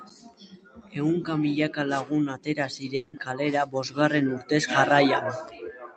Ehunka milaka lagun atera ziren kalera bosgarren urtez jarraian.